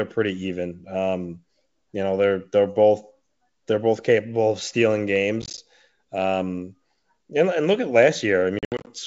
pretty even. Um, you know, they're they're both they're both capable of stealing games. Um, and, and look at last year. I mean, what